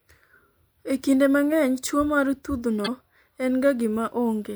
e kinde mang'eny tuo mar thudhno en ga gima onge